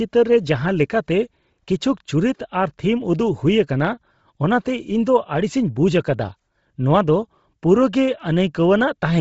ᱪᱤᱛᱟᱹᱨ ᱨᱮ ᱡᱟᱦᱟᱸ ᱞᱮᱠᱟᱛᱮ ᱠᱤᱪᱷᱩᱠ ᱪᱩᱨᱤᱛ ᱟᱨ ᱛᱷᱤᱢ ᱩᱫᱩᱜ ᱦᱩᱭ ᱟᱠᱟᱱᱟ ᱚᱱᱟᱛᱮ ᱤᱧ ᱫᱚ ᱟᱹᱲᱤᱥᱤᱧ ᱵᱩᱡᱷ ᱟᱠᱟᱫᱟ ᱾ ᱱᱚᱣᱟ ᱫᱚ ᱯᱩᱨᱟᱹ ᱜᱮ ᱟᱹᱱᱟᱹᱭᱠᱟᱹᱣᱟᱱᱟᱜ